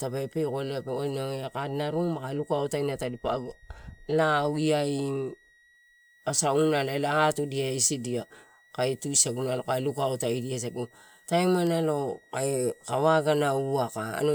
waka tadipa. Lao ia, asaunala atualia isidia kae tusaga kae tukauto aidia sagu, taim e nalo kae kakae wagana waka umano alon